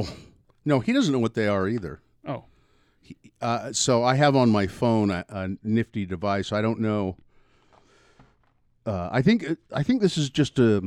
no, he doesn't know what they are either uh, so I have on my phone a, a nifty device. I don't know. Uh, I think I think this is just a